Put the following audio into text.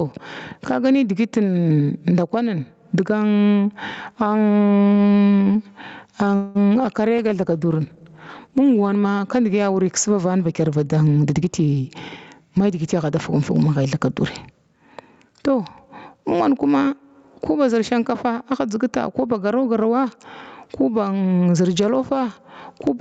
kunina digitin dakwan ann ann ann kariga thakadurin ming wanme kandgi a wuri kisni vavani maidik adda figin magayitoming, toh wankume kubazər shinkafa azign kuba garogarow koban jalufa